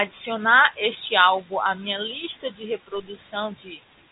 adicionar este álbum à minha lista de reprodução do